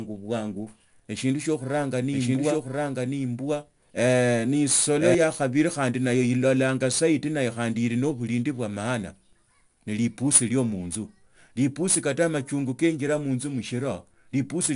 bwangu eshindushe khupanga ni imbwa ne isolo ya khabili nayo ilolanga zaidi naye khandi nayo ili na bulindi busa maana ne lipusi lio munzu kata amachungu kenjile munzu mushiroo lipusi